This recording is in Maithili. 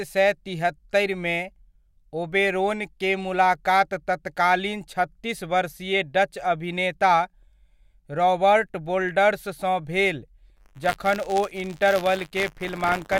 सए तिहत्तरिमे, ओबेरोन के मुलाकात तत्कालीन छत्तीस वर्षीय डच अभिनेता रॉबर्ट वोल्डर्स सँ भेल जखन ओ इंटरवल के फिल्मांकन